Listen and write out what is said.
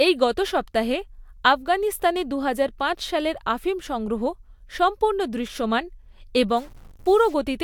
এই গত সপ্তাহে, আফগানিস্তানে দুহাজার পাঁচ সালের আফিম সংগ্রহ সম্পূর্ণ দৃশ্যমান এবং পুরো গতিতে